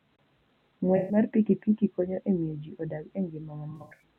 Ng'wech mar pikipiki konyo e miyo ji odag e ngima mamor.